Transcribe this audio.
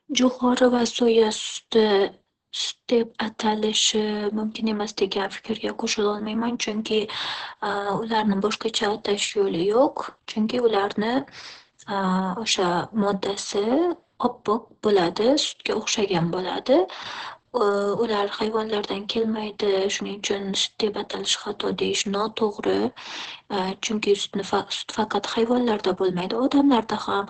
Jo'xori va soya suti deb atalishi mumkin emas degan fikrga qo'shila olmayman. Chunki ularni boshqacha atash yo'li yo'q. Chunki ularni o'sha moddasi oppoq bo'ladi. Ular hayvonlardan kelmaydi, shuning uchun sut deb atalishi noto'g'ri. Chunki sut faqat hayvonlarda bo'lmaydi, odamlarda ham,